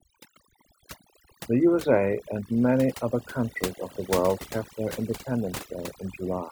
The USA and many other countries of the world have their independence day in July.